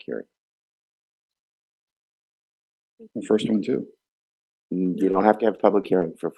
hearing. The first one too. Mm, you don't have to have public hearing for